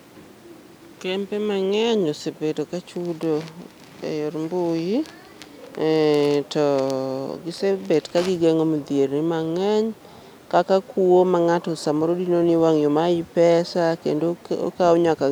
Kembe mang'eny osebedo ka chudo e yor mbui, ee to gisebet ka gigeng'o midhiere mang'eny. Kaka kuo ma ng'ato samoro dinoni e wang' yo mayi pesa kendo okawo nyaka